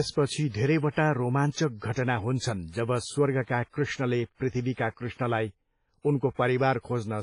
यसपछि धेरैवटा रोमाञ्चक घटना हुन्छन् जब स्वर्गका कृष्णले पृथ्वीका कृष्णलाई उनको परिवार खोज्न